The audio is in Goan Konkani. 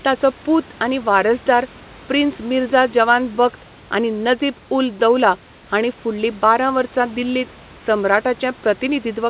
ताचो पूत आनी वारसदार प्रिन्स मिर्झा जवान बख्त आनी नजीब उल दौला हांणी फुडली बारा वर्सां दिल्लींत सम्राटाचें प्रतिनिधित्व